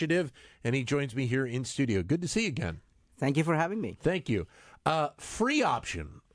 Initiative, and he joins me here in studio. Good to see you again. Thank you for having me. Thank you. Uh, free option.